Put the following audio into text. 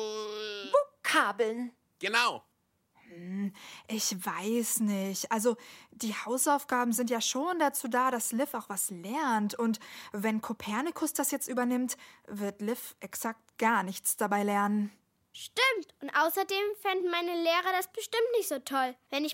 Vokabeln. Vokabeln. Genau. Hm, ich weiß nicht. Also, die Hausaufgaben sind ja schon dazu da, dass Liv auch was lernt. Und wenn Kopernikus das jetzt übernimmt, wird Liv exakt gar nichts dabei lernen. Stimmt. Und außerdem fänden meine Lehrer das bestimmt nicht so toll, wenn ich